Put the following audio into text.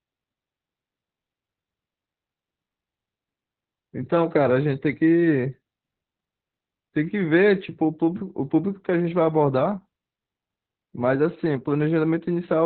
Então, cara, a gente tem que tem que ver, tipo, o público, o público que a gente vai abordar, mas assim, o planejamento inicial,